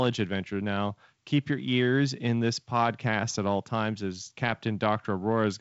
adventure. Now, keep your ears in this podcast at all times as Captain Dr. Arora is